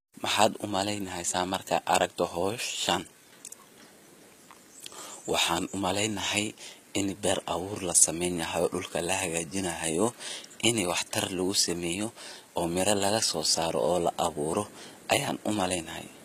Maxaad u maleyneysaa markaad aragto hooshan? Waxaan u maleynayaa in ber abuur la samaynayo. Dulka la hagaajiyo haayo. Inay waxtar lugusameeyo oo mero lagasoo saaro oo laaburo ayaan u maleynayaa.